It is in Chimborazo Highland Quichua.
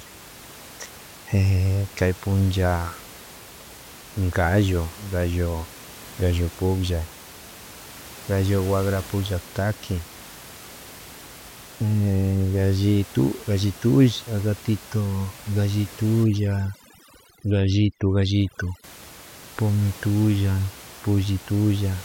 kay punlla gallo gallo puklla gallo wagra puklla taki gallito gallitulla gatito gallitulla gallitu gallitu pumitulla pollitulla